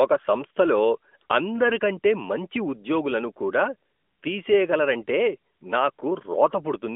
ఒక సంస్థలో అందరికంటే మంచి ఉద్యోగులను కూడా తీసేయగలరంటే నాకు రోత పుడుతుంది.